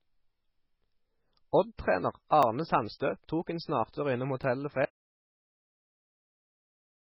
Odd-trener Arne Sandstø tok en snartur innom hotellet fredag